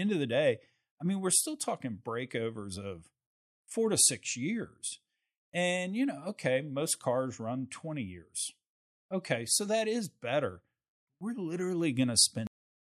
end of the day, I mean, we're still talking breakovers of four to six years. And, you know, okay, most cars run 20 years. Okay, so that is better. We're literally going to spend